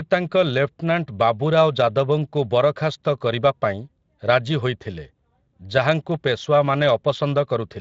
ତାଙ୍କ ଲେଫ୍ଟନାଣ୍ଟ ବାବୁରାଓ ଯାଦବଙ୍କୁ ବରଖାସ୍ତ କରିବାପାଇଁ ରାଜି ହୋଇଥିଲେ, ଯାହାଙ୍କୁ ପେଶୱାମାନେ ଅପସନ୍ଦ କରୁଥିଲେ ।